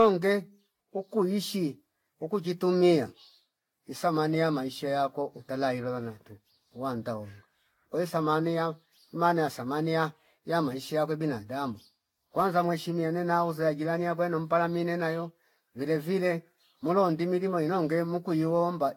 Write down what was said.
chinonge uku ishi uku jitumia isamani ya maisha yako utaila irora nantu uwanda wonga kwa hio samani ya imano ya samani ya- ya maisha yakwe binadamu kwaza muheshimiane na uze jilani yakwe nompala mi nenayo vile vile mulo ndimili moinonge muku yuomba